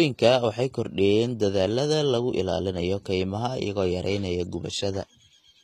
waxay kordhiyeen dadaallada lagu ilaalinayo kaymaha iyagoo yareynaya gubashada.